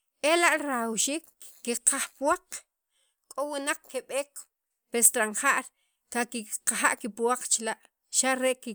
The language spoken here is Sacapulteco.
ela' rajawxiik kikqaj puwaq k'o wunaq keb'eek pi estranja' kikqaja' kipuwaq chila' xa' re